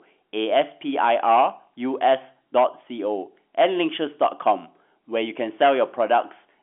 dot C O, and linkshus.com, where you can sell your products